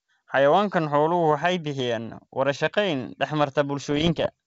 Xayawaanka xooluhu waxay bixiyaan wada shaqayn dhex marta bulshooyinka.